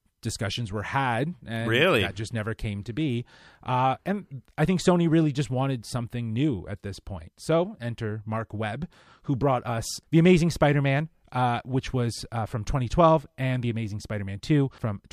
discussions were had and really that just never came to be uh, and i think sony really just wanted something new at this point so enter mark webb who brought us the amazing spider-man uh, which was uh, from 2012, and The Amazing Spider Man 2 from